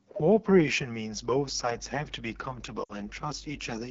cooperation means both sides have to be comfortable and trust each other in